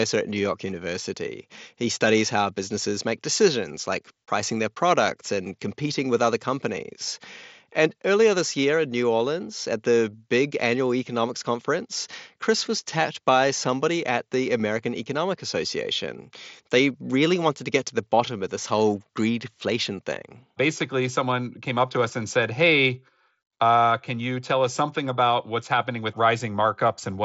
at New York University. He studies how businesses make decisions like pricing their products and competing with other companies. And earlier this year in New Orleans, at the big annual economics conference, Chris was tapped by somebody at the American Economic Association. They really wanted to get to the bottom of this whole greedflation thing. Basically, someone came up to us and said, Hey, uh, can you tell us something about what's happening with rising markups and what